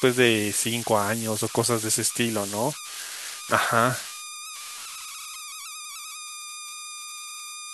de cinco años o cosas de ese estilo, ¿no? Ajá.